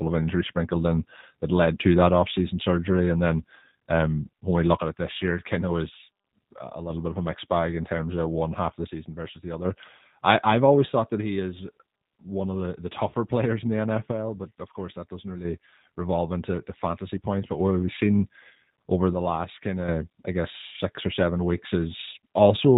of injuries sprinkled in that led to that off-season surgery, and then um, when we look at it this year, it kind of was a little bit of a mixed bag in terms of one half of the season versus the other. I, I've always thought that he is one of the, the tougher players in the NFL, but of course that doesn't really revolve into fantasy points. But what we've seen over the last kind of I guess six or seven weeks is also